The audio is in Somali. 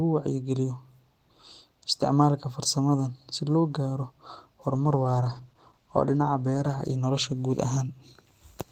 wacyigeliyo isticmaalka farsamadan si loo gaaro horumar waara oo dhinaca beeraha iyo nolosha guud ahaan.